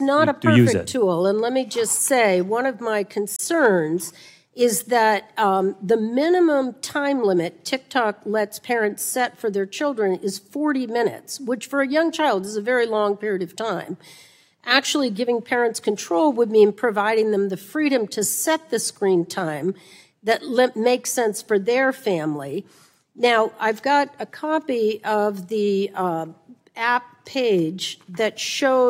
not a perfect tool. And let me just say, one of my concerns is that um, the minimum time limit TikTok lets parents set for their children is 40 minutes, which for a young child is a very long period of time. Actually, giving parents control would mean providing them the freedom to set the screen time that makes sense for their family. Now, I've got a copy of the uh, app page that shows